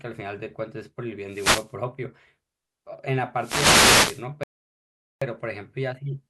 al final de cuentas es por el bien de uno propio en la parte de mentir, ¿no? Pero, por ejemplo, ya si